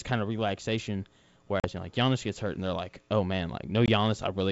kind of relaxation. Whereas you know like Giannis gets hurt, and they're like, oh man, like no Giannis, I really